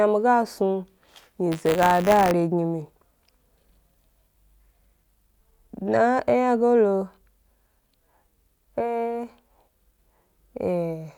yna mi ga snu nyize ga da re gi mi. Dna e ynage lo,